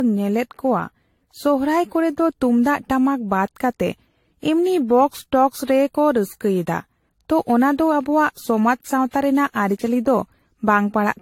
ᱧᱮᱞᱮᱫ ᱠᱚᱣᱟ ᱥᱚᱨᱦᱟᱭ ᱠᱚᱨᱮ ᱦᱚᱸ ᱛᱩᱢᱫᱟᱜ ᱴᱟᱢᱟᱠ ᱵᱟᱫ ᱠᱟᱛᱮ, ᱮᱢᱱᱤ ᱵᱚᱠᱥᱼᱴᱚᱠᱥ ᱜᱮᱠᱚ ᱨᱟᱹᱥᱠᱟᱹᱭᱮᱫᱟ᱾ ᱛᱚ, ᱚᱱᱟᱫᱚ ᱟᱵᱚᱣᱟᱜ ᱥᱚᱢᱟᱡ ᱥᱟᱣᱛᱟ ᱨᱮᱱᱟᱜ ᱟᱹᱨᱤᱪᱟᱹᱞᱤ ᱫᱚ ᱵᱟᱝ ᱯᱟᱲᱟᱜ